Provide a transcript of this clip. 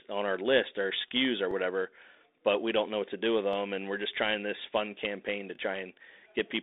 on our list, our SKUs or whatever, but we don't know what to do with them, and we're just trying this fun campaign to try and get people